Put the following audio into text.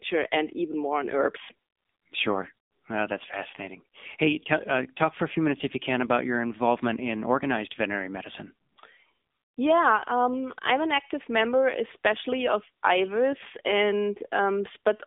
and even more on herbs. Sure. Wow, oh, that's fascinating. Hey, t- uh, talk for a few minutes, if you can, about your involvement in organized veterinary medicine. Yeah, um, I'm an active member, especially of IVAS and um, but